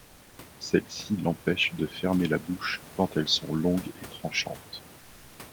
Celles-ci l'empêchent de fermer la bouche, tant elles sont longues et tranchantes.